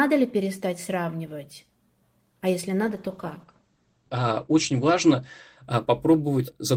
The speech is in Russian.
надо ли перестать сравнивать? А если надо, то как? А, очень важно а, попробовать задать